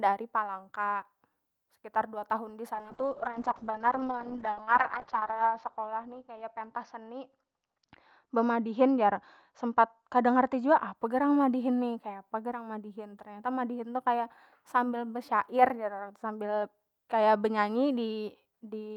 dari palangka sekitar dua tahun disana tu rancak banar mendangar acara sekolah ni pentas seni bemadihin jar sempat kada ngerti jua apa gerang madihin ni kaya apa gerang madihin ternyata madihin tu kaya sambil besyair jar orang tu sambil kaya benyanyi di-